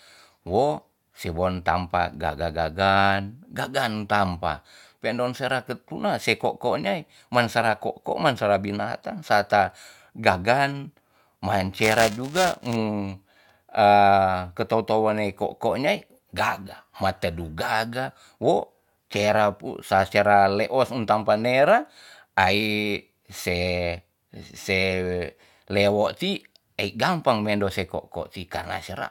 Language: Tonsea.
Wo siwon tampa gaga gagan gagan tampa pe ndon sera ketuna se ko'ko nai mansara ko'ko mansara binatang sarta gagan man sera juga ke tou tou nai ko'ko nai gaga matedu gaga wo sera pu sa sera leos tampa nera ai se- se lewo ti ai gampang mendose ko'ko ti karena sera